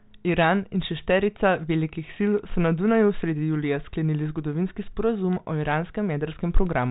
Iran in šesterica velikih sil so na Dunaju sredi julija sklenili zgodovinski sporazum o iranskem jedrskem programu.